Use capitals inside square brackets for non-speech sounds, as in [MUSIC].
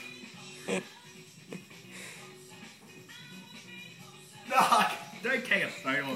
[LAUGHS] don't take a photo